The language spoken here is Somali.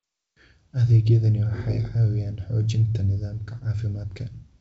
Adeegyadani waxay caawiyaan xoojinta nidaamka caafimaadka.